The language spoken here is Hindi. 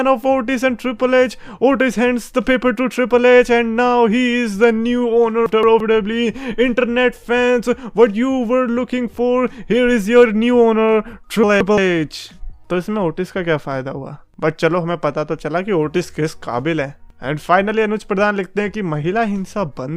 of Otis and Triple H. Otis hands the paper to Triple H and now he is the new owner of WWE. Internet fans, what you were looking for, here is your new owner, Triple H. तो इसमें ओटिस का क्या फ़ायदा हुआ बट चलो हमें पता तो चला कि किस काबिल है एंड फाइनली अनुज प्रधान लिखते हैं कि महिला हिंसा बंद